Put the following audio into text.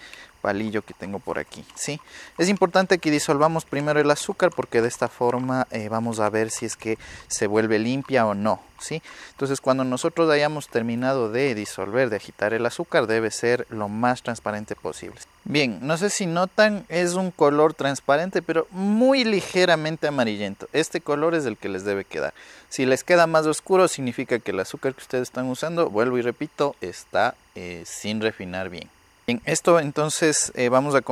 palillo que tengo por aquí. ¿sí? Es importante que disolvamos primero el azúcar porque de esta forma eh, vamos a ver si es que se vuelve limpia o no. ¿sí? Entonces cuando nosotros hayamos terminado de disolver, de agitar el azúcar, debe ser lo más transparente posible. Bien, no sé si notan, es un color transparente, pero muy ligeramente amarillento. Este color es el que les debe quedar. Si les queda más oscuro, significa que el azúcar que ustedes están usando, vuelvo y repito, está eh, sin refinar bien. En esto entonces eh, vamos a